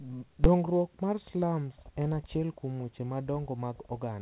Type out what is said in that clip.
Dongruok mar slums en achiel kuom weche madongo mag oganda